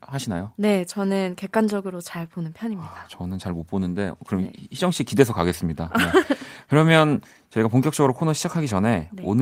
하시나요? 네, 저는 객관적으로 잘 보는 편입니다. 아, 저는 잘 못 보는데 그럼 네. 희정 씨 기대서 가겠습니다. 네. 그러면 저희가 본격적으로 코너 시작하기 전에 네.